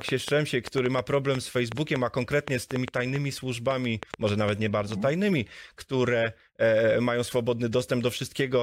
Maxie Szczemsie, który ma problem z Facebookiem, a konkretnie z tymi tajnymi służbami, może nawet nie bardzo tajnymi, które e, mają swobodny dostęp do wszystkiego,